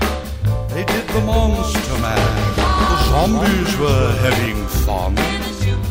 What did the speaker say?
mash. They did the monster mash zombies were having fun.